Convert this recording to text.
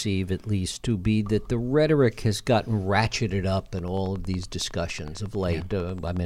perceive, at least, to be that the rhetoric has gotten ratcheted up in all of these discussions of late. Yeah. Uh, I